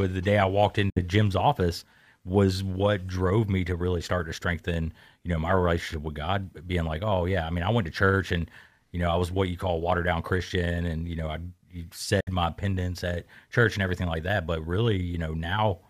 it. The day I walked into Jim's office was what drove me to really start to strengthen, you know, my relationship with God. Being like, oh yeah, I mean, I went to church and, you know, I was what you call watered down Christian, and you know, I said my pendants at church and everything like that. But really, you know, now